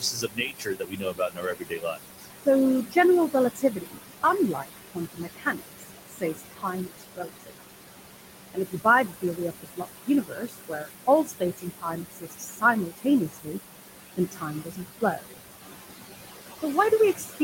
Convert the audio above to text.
of nature that we know about in our everyday everyday lives. So, general relativity, unlike quantum mechanics, says time is relative. And if you buy the theory of the block universe, where all space and time exist simultaneously, then time doesn't flow. But why do we